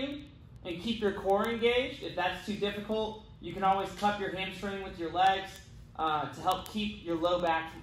you and keep your core engaged. If that's too difficult, you can always cup your hamstring with your legs uh, to help keep your low back from